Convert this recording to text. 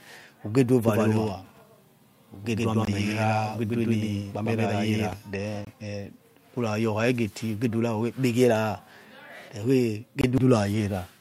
uge du vare owa ugeh du a meh yerah ugedueni ikpame rah yerah then eh ukura your okhakhegeh ukhedurawor ugekpeghi erah ukhe gedura yor erah